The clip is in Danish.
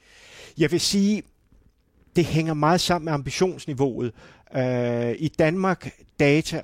Jeg vil sige, det hænger meget sammen med ambitionsniveauet. Øh, I Danmark, data